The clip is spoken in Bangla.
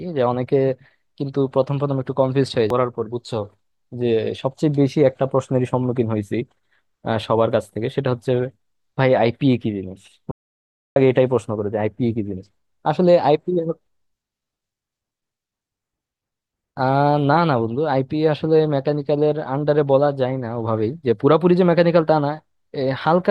যে অনেকে কিন্তু প্রথম প্রথম একটু কনফিউজ হয়ে পড়ার পর বুঝছো যে সবচেয়ে বেশি একটা প্রশ্নেরই সম্মুখীন হয়েছি আহ, সবার কাছ থেকে সেটা হচ্ছে ভাই আইপিএ কি জিনিস আগে এটাই প্রশ্ন করে যে আইপিএ কি জিনিস আসলে আইপিএ আহ না না বন্ধু আইপি আসলে মেকানিক্যালের আন্ডারে বলা যায় না ওভাবেই যে পুরাপুরি যে মেকানিক্যাল তা না এ, হালকা